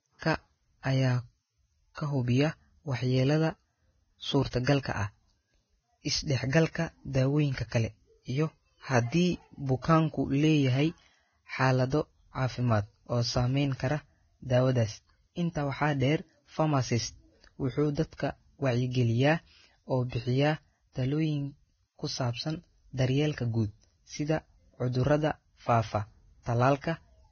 ayaa ka hubiya waxyeellada suurtagalka ah, isdhexgalka daawooyinka kale, iyo haddii bukaanku leeyahay xaalado caafimaad oo saameyn kara daawadaas. Intaa waxaa dheer, pharmacist wuxuu dadka wacyigeliyaa oo bixiyaa talooyin ku saabsan daryeelka guud, sida cudurrada faafa, tallaalka,